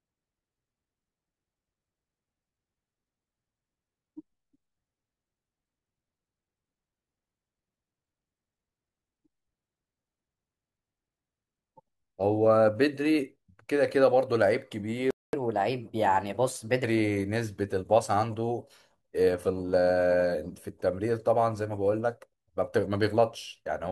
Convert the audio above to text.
هو بدري كده كده برضه لعيب كبير ولعيب يعني بص بدري نسبة الباص عنده آه، في ال- آه، في التمرير طبعا زي ما بقول لك ما بت- ما بيغلطش يعني